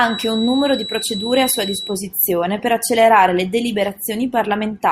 anche un numero di procedure a sua disposizione per accelerare le deliberazioni parlamentari.